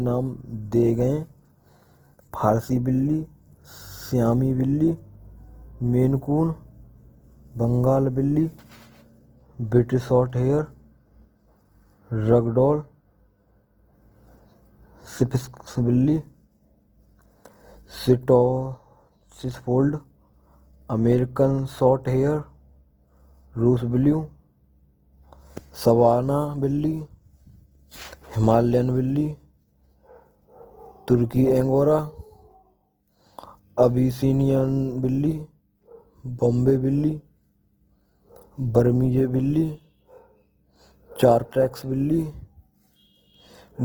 naam diye gye hay. Farsi billi, siyami billi, menkurn, bangal billi, bitishort hair, ragdoal, shikshibili, sitosisford, anerican short hair, rus billiyo, savana billi, himalayan billi, turki ahora, abhiseniar billi, ombey billi, bermigey billi, chartracks billi.